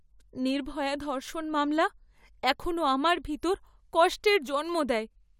নির্ভয়া ধর্ষণ মামলা এখনও আমার ভিতর কষ্টের জন্ম দেয়।